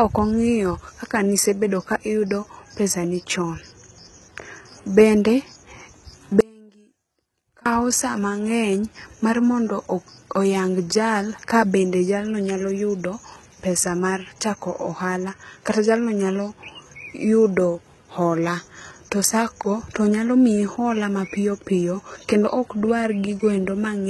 kaok ong'iyo kaka nisebedo ka iyudo pesani chon. Bende, kawo sa mang'eny mar mondo oyang jal ka bende jalno nyalo yudo pesa mar chako ohala kata jalno nyalo yudo hola. To sacco to nyalo miyi hola mapiyopiyo kendo ok dwar gigo endo